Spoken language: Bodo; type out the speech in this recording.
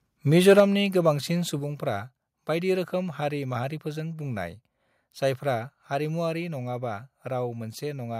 मिज'रामनि गोबांसिन सुबुंफ्रा बायदिरोखोम हारि-माहारिफोरजों बुंनाय, जायफ्रा हारिमुआरि नङाबा राव मोनसे नङा